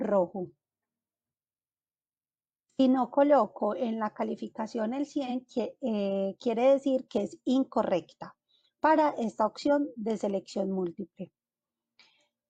rojo. Si no coloco en la calificación el 100, que eh, quiere decir que es incorrecta para esta opción de selección múltiple